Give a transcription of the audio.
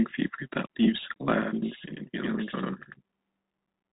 fever that leaves Lavan's skin feeling sunburned.